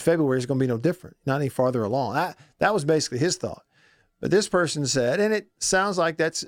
February is going to be no different, not any farther along. I, that was basically his thought. But this person said, and it sounds like that's